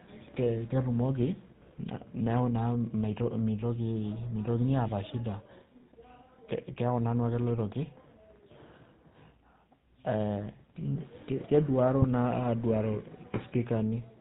neeku mitokini aata shida keeku nanu ake loitoki ,keduaro naa aduaro speakerni